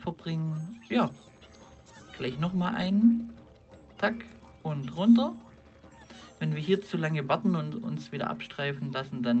verbringen. Ja, gleich nochmal einen. Tack und runter. Wenn wir hier zu lange warten und uns wieder abstreifen lassen,